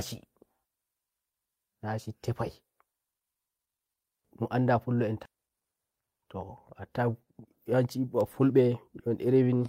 nachinachi tefaindun anda fullo entare ndetoh hatta yawanci mbo fullo njon iri